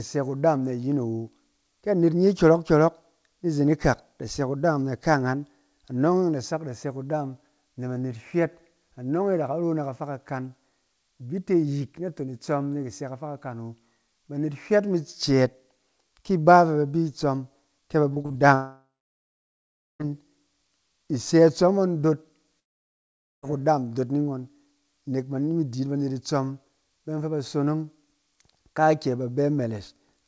se kufaam na ayin awo. Kɛ anet nye kyɔrɔk-kyɔrɔk, ni izen ikak ida se kudaam n aka nghan, anɔng e da sak ida se kudaam na banet bust, anɔng e da ro na kafa kakan ibi te yik naton itsom nek ise kafa kakan awo. Banet hnɛt mi cɛɛt, ki iba fɛ babi itsɔm ren isɛ itsɔm ngɔn doot kudaam doot ni ngɔn, nek ba imi di yit itsɔm bayɔng fɛ ba sonong, ka kyɛ ba bɛ mɛlɛsh